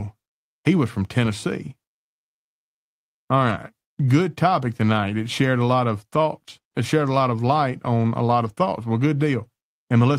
He was from Tennessee. All right, good topic tonight. It shared a lot of thoughts. It shared a lot of light on a lot of thoughts. Well, good deal. And Melissa